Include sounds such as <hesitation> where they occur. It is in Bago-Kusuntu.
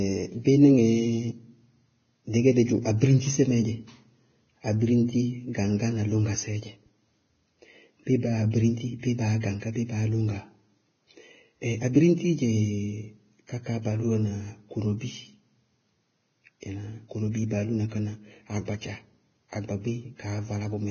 <hesitation> bé níŋɛɛ, dɩí gɛ dí dzʋ abiriñtisɛ mɛɛ dzɛ. <noise> Abiriñti gaŋgá na lóñgasɛ dze. Béé baá yá abiriñti, bé baá yá gaŋgá, béé baá yá loñgaá? Ɛɛ abiriñtií dzɛɛ kakaá baa lúwána kolobí. Ŋnáa? Kolobíi baá lúna káná, agbadza, agbagbé kaá valá bʋmɛ